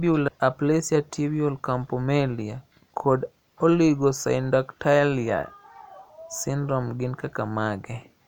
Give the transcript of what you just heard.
Fibular aplasia, tibial campomelia, kod oligosyndactyly syndrome gin kaka mage?